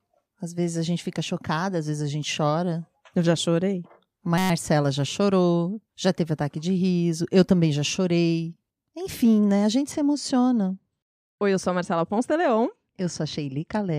Às vezes a gente fica chocada, às vezes a gente chora. Eu já chorei. Marcela já chorou, já teve ataque de riso, eu também já chorei. Enfim, né? A gente se emociona. Oi, eu sou a Marcela Ponce de Leon. Eu sou a Sheili Calef.